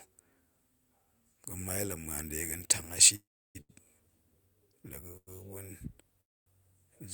ga̱mai la̱ muan aden tang dip la ga̱ ga̱ gwen